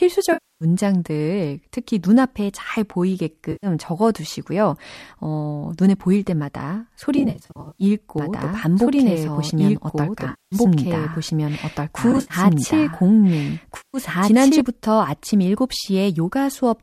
필수적인 문장들, 특히 눈앞에 잘 보이게끔 적어 두시고요. 어, 눈에 보일 때마다 소리내서 읽고 또 반복해 보시면 어떨까 싶습니다. 9470님. 지난주부터 아침 7시에 요가 수업